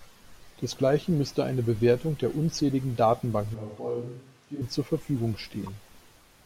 Desgleichen müsste eine Bewertung der unzähligen Datenbanken erfolgen, die uns zur Verfügung stehen.